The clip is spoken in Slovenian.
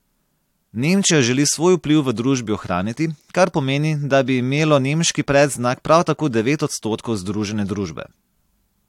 Nemčija želi svoj vpliv v družbi ohraniti, kar pomeni, da bi imelo nemški predznak prav tako devet odstotkov združene družbe.